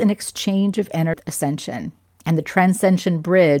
an exchange of energy ascension, and the transcension bridge